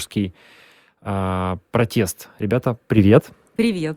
э, протест. Ребята, привет. Привет.